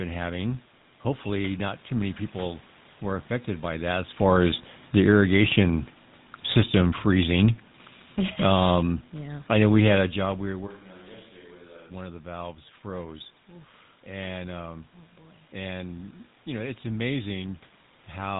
been having, hopefully not too many people were affected by that as far as the irrigation system freezing. Um, yeah. I know we had a job we were working on yesterday where the, one of the valves froze. Oof. And um, oh boy. And you know it's amazing how